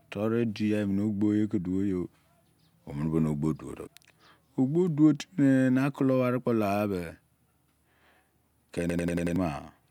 toruye diya emene ogboye duoi yo ogbo duo tini ne na koromari kpo lagha be keni nima